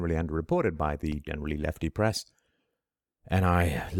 underreported by the generally lefty press. And I